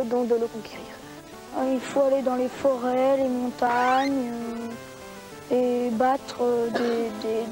donc de le conquérir. Il faut aller dans les forêts, les montagnes battre euh,